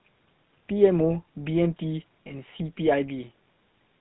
P M O B M T and C P I B